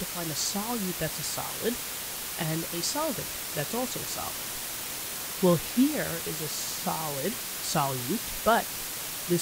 to find a solute that's a solid and a solvent that's also a solid. Well, here is a solid solute, but this